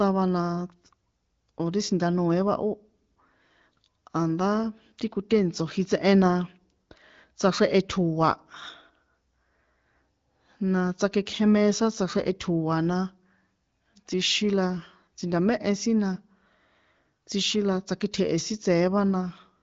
va la o̱ ri si̱ntanóé va ó, a̱ndá ti kotènṭso̱ jitsꞌen na, tsaxrjehe tjo̱a̱, na tsakꞌekjen mesa tsaxrjehe tjo̱a̱ na, tsjixin na tsji̱nta̱méhe sin la tsixin la tsakitsje̱he̱ sin tse̱e va na,